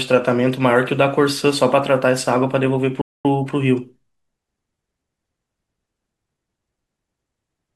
de tratamento maior que o da Corsã só para tratar essa água para devolver pro, pro rio,